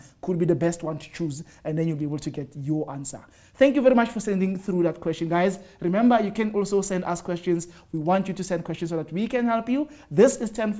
could be the best one to choose? And then you'll be able to get your answer. Thank you very much for sending through that question, guys. Remember, you can also send us questions. We want you to send questions so that we can help you. This is Tenfold